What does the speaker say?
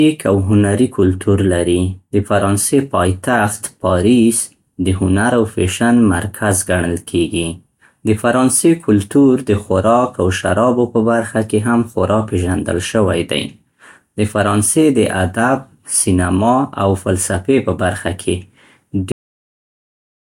او هنري کلتور لري. د فرانسې پایتخت، پاریس، د هنر او فیشن مرکز ګڼل کېږي. د فرانسې کلتور د خوراک او شرابو په برخه کې هم خورا پېژندل شوی دی. د فرانسې د ادب، سینما او فلسفې په برخه کې